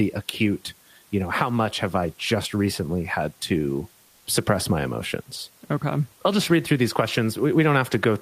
the acute, you know, how much have I just recently had to suppress my emotions. Okay. I'll just read through these questions. We, we, don't have to go